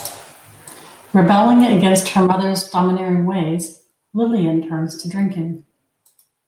Rebelling against her mother's domineering ways, Lillian turns to drinking.